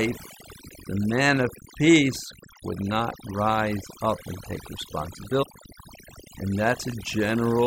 the man of peace would not rise up and take responsibility. And that's a general